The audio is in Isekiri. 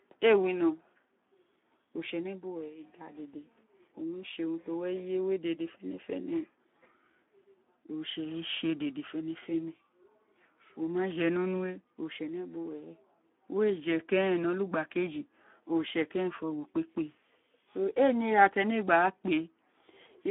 éè winó oritiene buwe owin be da dedi buwie winn owun re re n to wr eye we dede ferè fene re tse dede hetene oritse o dede fenefend tramma je no nu we oritsénè bune rèn wé je kérè ní ọlugba ọkeji oritse kérèn fo mo kpe kpe éè ní ira tí énè gba kpe